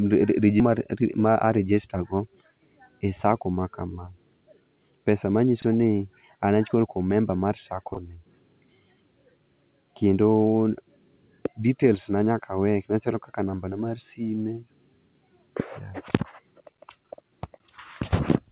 ma a register go e sacco[sc] ma kama. Pesa manyisoni an achiel kuom member mar sacco ni kendo details ga nyaka awe machalo kaka nambana mar sime